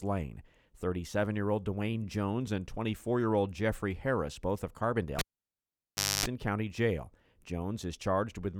Lane. 37 year old Dwayne Jones and 24 year old Jeffrey Harris, both of Carbondale, Jackson County Jail. Jones is charged with